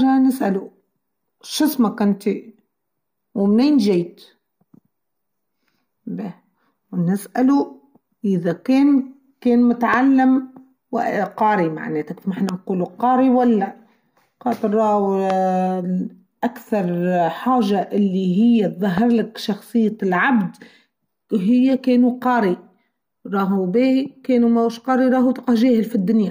نسأله شو اسمك أنت ومنين جيت ونسأله إذا كان متعلم قاري معناته ما حنا نقوله قاري ولا قاطر وووو أكثر حاجة اللي هي تظهر لك شخصية العبد وهي كانوا قاري راهوا به كانوا ما وش قاري راهوا تقى جاهل في الدنيا.